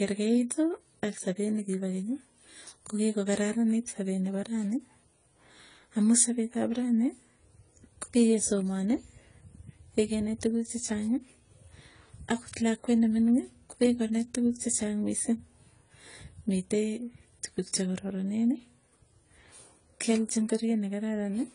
kegergeitu ak sapet nikibo keny, ko kigokararanit sapet nepo rani amu sapet ap rani ko kigesoman, kigenai tuguk che chang. akot lakwet ne mining ko kigonai tuguk che chang mising mitei tuguk che kararanen, kealchi ngoriet ne kararan